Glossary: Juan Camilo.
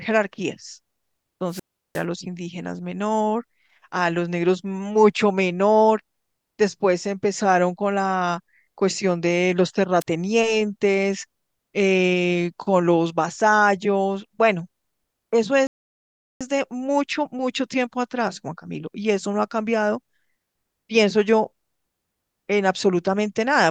jerarquías. Entonces, los indígenas menor, a los negros mucho menor. Después empezaron con la cuestión de los terratenientes, eh, con los vasallos. Bueno, eso es de mucho, mucho tiempo atrás, Juan Camilo, y eso no ha cambiado, pienso yo, en absolutamente nada,